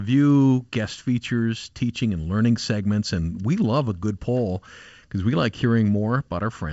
review, guest features, teaching and learning segments, and we love a good poll because we like hearing more about our friends